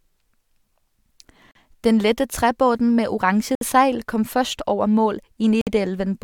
Den lette trebåten med oransje seil kom først over mål i Nidelven